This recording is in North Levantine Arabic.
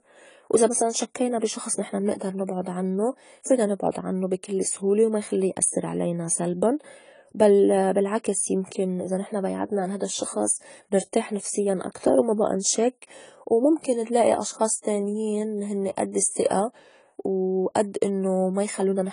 وإزا مسلاً شكّينا بي شخص نحن منئدر نبعُد عنّو فينا نبعُد عنّو بي كل سهولة وما يخلّي يأسّر علينا سلباً بل بالعكس يمكن إزا نحن بيعدنا عن هيدا الشّخص نرتاح نفسيّاً أكتر وما بئى نشك. ومُمكن نلائي أشخاص تانين هنّي أد السّئة و أد إنّو ما يخلّونا